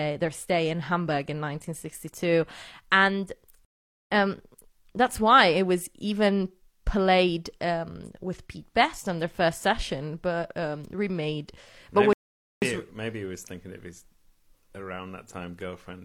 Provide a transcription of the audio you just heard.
their stay in Hamburg in 1962, and um, that's why it was even played um, with Pete Best on their first session, but um, remade. But maybe, was maybe he was thinking of his around that time girlfriend